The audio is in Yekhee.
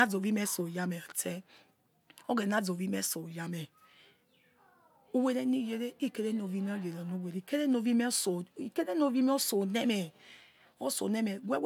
zowe meh so yame etse oghena zowemeh so yame uwe reni yere ikere no we meh yere onu were ikere no we meh otso nemeh wewe.